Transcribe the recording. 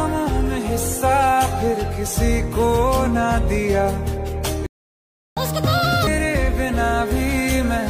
में हिस्सा फिर किसी को ना दिया इश्क तेरे बिना भी